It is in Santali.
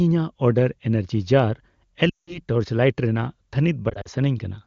ᱤᱧᱟᱜ ᱚᱰᱟᱨ ᱮᱱᱟᱨᱡᱤᱡᱟᱨ ᱴᱚᱨᱪᱞᱟᱹᱭᱤᱴ ᱨᱮᱱᱟᱜ ᱛᱷᱟᱱᱤᱛ ᱵᱟᱰᱟᱭ ᱥᱟᱹᱱᱟᱧ ᱠᱟᱱᱟ ᱾